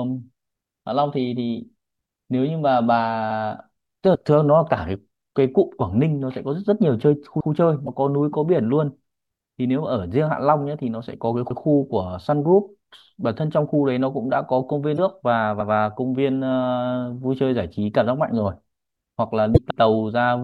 Hạ Long thì thì nếu như mà bà tức thực thường nó cả cái cái cụm Quảng Ninh nó sẽ có rất, rất nhiều chơi khu chơi có núi có biển luôn thì nếu mà ở riêng Hạ Long nhé thì nó sẽ có cái khu của Sun Group bản thân trong khu đấy nó cũng đã có công viên nước và và công viên ờ, vui chơi giải trí cảm giác mạnh rồi hoặc là đi tàu ra